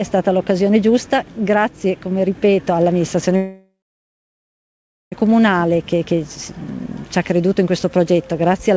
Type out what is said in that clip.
stata l'occasione giusta, grazie come ripeto all'amministrazione comunale che, che ci ha creduto in questo progetto, grazie